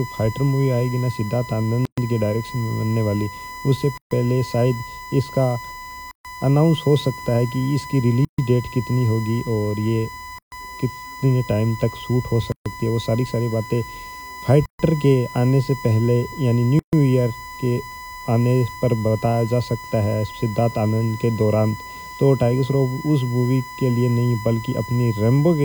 जो fighter movie आएगी ना सिद्धार्थ आनंद के डायरेक्शन में बनने वाली उससे पहले शायद इसका अनाउंस हो सकता है कि इसकी रिलीज डेट कितनी होगी और ये कितने टाइम तक शूट हो सकती है वो सारी सारी बातें फाइटर के आने से पहले यानी न्यू ईयर के आने पर बताया जा सकता है सिद्धार्थ आनंद के दौरान तो टाइगर श्रॉफ उस मूवी के लिए नहीं बल्कि अपनी रेम्बो के